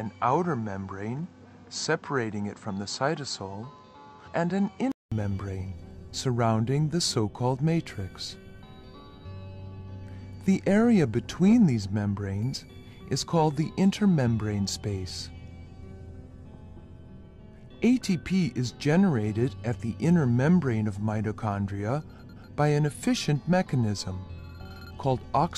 an outer membrane separating it from the cytosol and an inner membrane surrounding the so-called matrix. The area between these membranes is called the intermembrane space. ATP is generated at the inner membrane of mitochondria by an efficient mechanism called